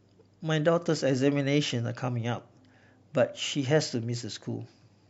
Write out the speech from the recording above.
my daughter's examinations are coming up but she has to miss school